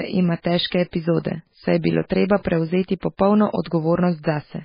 ima težke epizode, saj je bilo treba prevzeti popolno odgovornost zase.